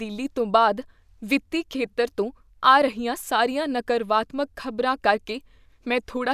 ਤਬਦੀਲੀ ਤੋਂ ਬਾਅਦ ਵਿੱਤੀ ਖੇਤਰ ਤੋਂ ਆ ਰਹੀਆਂ ਸਾਰੀਆਂ ਨਕਰਵਾਤਮਕ ਖ਼ਬਰਾਂ ਕਰਕੇ ਮੈਂ ਥੋੜ੍ਹਾ